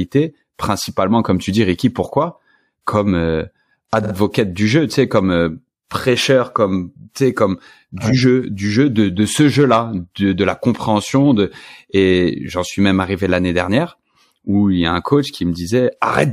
principalement, comme tu dis, Ricky, pourquoi Comme euh, advocate du jeu, tu sais, comme euh, prêcheur, comme, tu sais, comme du jeu, du jeu, de, de ce jeu-là, de, de la compréhension. De... Et j'en suis même arrivé l'année dernière, où il y a un coach qui me disait, arrête